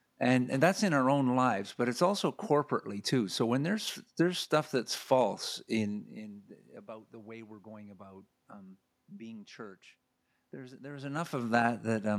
and and that's in our own lives but it's also corporately too so when there's there's stuff that's false in in the, about the way we're going about um, being church there's there's enough of that that